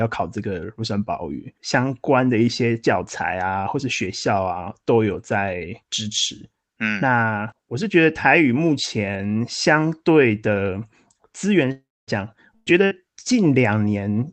要考这个堡语相关的一些教材啊，或者学校啊都有在支持。嗯，那我是觉得台语目前相对的资源讲，我觉得近两年